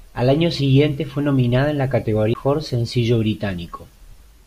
Al año siguiente fue nominada en la categoría Mejor sencillo británico.